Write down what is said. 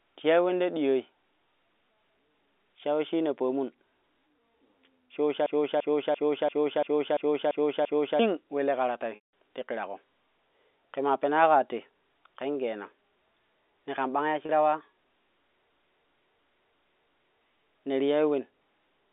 ti yai ulen ta diyaai sha uleshina paamu shou shani ding ule leka takei ti korako, ƙe maa penaa kaa te ken geen ne kam ɓang ya shirau ya, ne ti yai ulen,